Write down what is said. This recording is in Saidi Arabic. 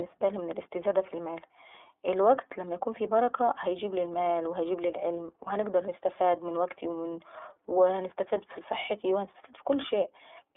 من الاستزاد ف المال. الوكت لما يكون فيه بركة هيجبلي المال وهيجبلي العلم وهنقدر نستفاد من وكتي وهنستفاد من صحتي ومن كل شيء.